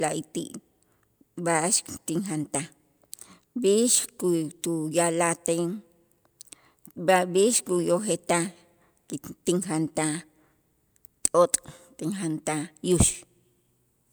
la'ayti' b'a'ax tinjantaj, b'ix käy tuya'lajten b'a b'ix kutojetaj tinjantaj t'ot' tinjantaj yux.